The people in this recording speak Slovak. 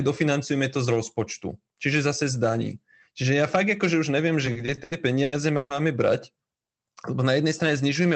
dofinancujeme to z rozpočtu. Čiže zase z daní. Čiže ja fakt akože už neviem, že kde tie peniaze máme brať, lebo na jednej strane znižujeme